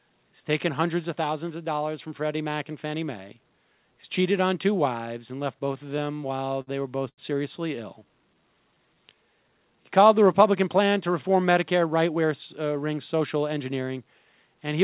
He's taken hundreds of thousands of dollars from Freddie Mac and Fannie Mae. He's cheated on two wives and left both of them while they were both seriously ill. He called the Republican plan to reform Medicare right where uh, rings social engineering and